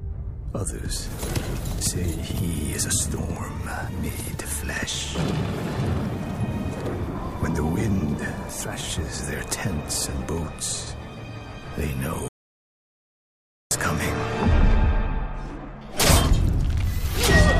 Others say he is a storm made flesh. When the wind thrashes their tents and boats, they know is coming.